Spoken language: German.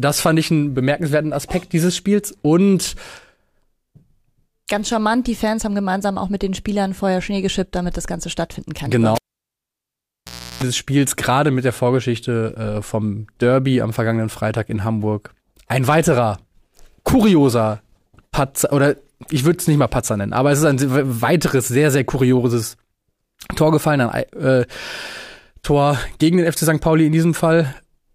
das fand ich einen bemerkenswerten Aspekt dieses Spiels und Ganz charmant, die Fans haben gemeinsam auch mit den Spielern vorher Schnee geschippt, damit das Ganze stattfinden kann. Genau. des Spiels, gerade mit der Vorgeschichte äh, vom Derby am vergangenen Freitag in Hamburg. Ein weiterer kurioser Patzer, oder ich würde es nicht mal Patzer nennen, aber es ist ein weiteres sehr, sehr kurioses Tor gefallen, ein äh, Tor gegen den FC St. Pauli in diesem Fall.